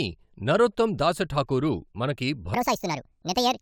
నరోత్తమ్ దాసఠాకూరు మనకు భరోసా ఇస్తున్నారు నితయేర్